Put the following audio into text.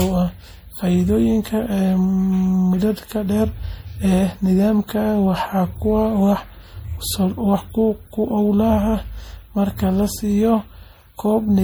ah, faa’iidooyinka muddada-dheer ee nidaamkani waa kuwo wax ku ool ah. Marka la soo koobo, nidaamka